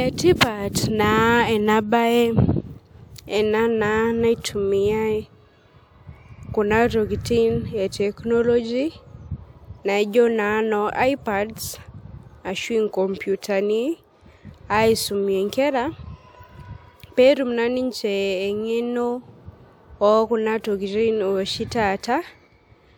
Enetipat na enabae ena na naitumiai kunatokitin e technology no aipad ashu nkomputani aisumie nkera petum na ninche engeno ekuna tokitin oshi taata